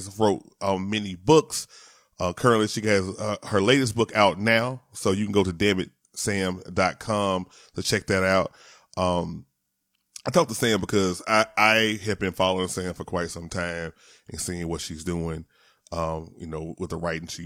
has wrote um, many books. Uh, currently, she has uh, her latest book out now, so you can go to dammitsam.com to check that out. Um, I talked to Sam because I, I have been following Sam for quite some time and seeing what she's doing. Um, you know, with the writing, she